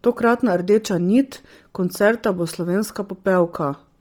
Tokratna rdeča nit koncerta bo Slovenska popevka.